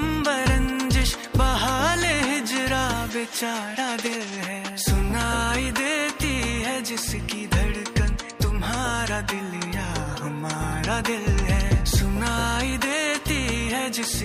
मकुम्बर बहाल हिजरा बेचारा दिल है सुनाई देती है जिसकी धड़कन तुम्हारा दिल या हमारा दिल है सुनाई देती है